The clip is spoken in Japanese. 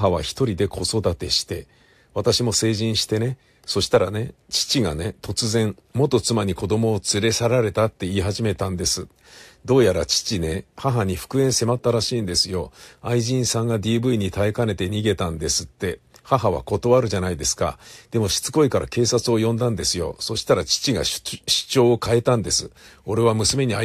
は一人で子育てして、私も成人してね、そしたらね、父がね、突然、元妻に子供を連れ去られたって言い始めたんです。どうやら父ね、母に復縁迫ったらしいんですよ。愛人さんが DV に耐えかねて逃げたんですって。母は断るじゃないですか。でもしつこいから警察を呼んだんですよ。そしたら父が主張を変えたんです。俺は娘に会